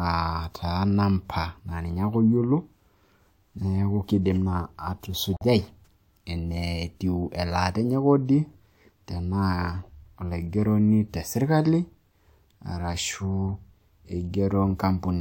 aa taa namba naa ninye ake oyiolo. Niaku kidim naa atusujai enetiu elaata enye e kodi tenaa olaigeroni te sirkali arashu igero nkampunini